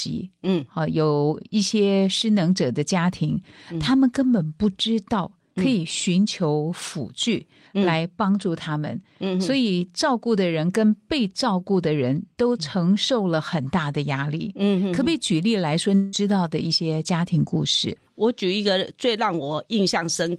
及，嗯，好，有一些失能者的家庭，他们根本不知道可以寻求辅助来帮助他们，嗯，所以照顾的人跟被照顾的人都承受了很大的压力，嗯，可不可以举例来说，知道的一些家庭故事？我举一个最让我印象深